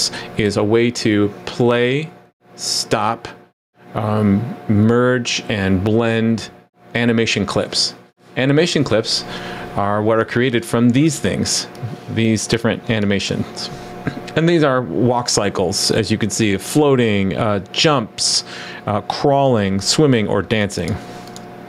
is a way to play, stop, um, merge and blend animation clips. Animation clips are what are created from these things, these different animations. And these are walk cycles, as you can see, floating, uh, jumps, uh, crawling, swimming, or dancing.